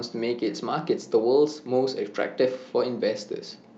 to make its markets the world's most attractive for investors